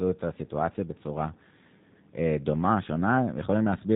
את הסיטואציה בצורה... אה, דומה, שונה, יכולים להסביר